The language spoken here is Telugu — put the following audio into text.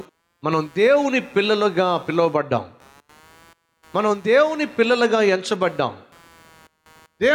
మనం దేవుని పిల్లలుగా పిలువబడ్డాం మనం దేవుని పిల్లలుగా ఎంచబడ్డాం